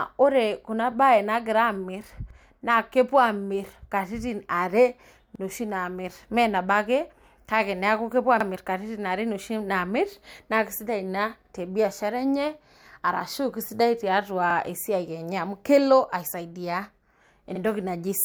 ore kulo kuna bae nagira ninche amir naa kepuo amir katitin are noshi namir menabo ake kake kepuo amir katitin are noshi namir naa kisidai ina te biashara enye ashu kisidai tiatua esiai enye amu kelo aisaidia entoki naji